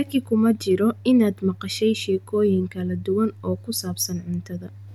Shaki kuma jiro inaad maqashay sheekooyin kala duwan oo ku saabsan cuntada.